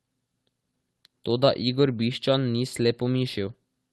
Toda Igor Bišćan ni slepomišil.